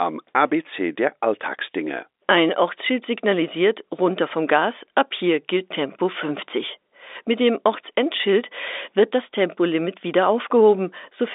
am ABC der Alltagsdinge. Ein Ortsschild signalisiert runter vom Gas, ab hier gilt Tempo 50. Mit dem Ortsendschild wird das Tempolimit wieder aufgehoben, sofern